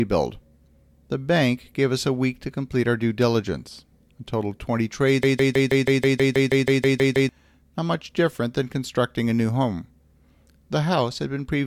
rebuild. The bank gave us a week to complete our due diligence. A total of 20 trades not much different than constructing a new home. The house had been